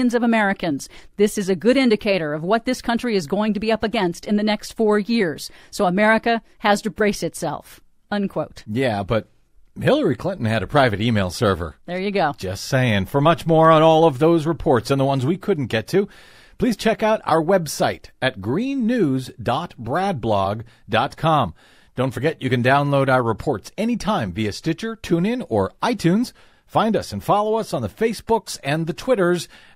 of Americans. This is a good indicator of what this country is going to be up against in the next four years. So America has to brace itself. Unquote. Yeah, but Hillary Clinton had a private email server. There you go. Just saying. For much more on all of those reports and the ones we couldn't get to, please check out our website at greennews.bradblog.com. Don't forget, you can download our reports anytime via Stitcher, TuneIn, or iTunes. Find us and follow us on the Facebooks and the Twitters